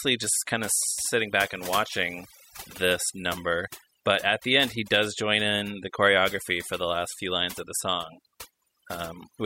just kind of sitting back and watching this number, but at the end, he does join in the choreography for the last few lines of the song. Um,